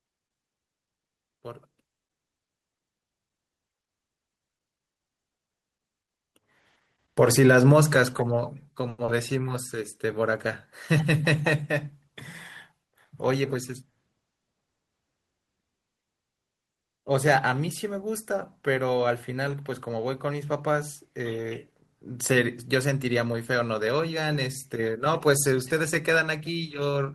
Por, por si las moscas, como, como decimos este, por acá. Oye, pues es, o sea, a mí sí me gusta, pero al final, pues como voy con mis papás, eh, se- yo sentiría muy feo, ¿no? De, oigan, este, no, pues eh, ustedes se quedan aquí, yo,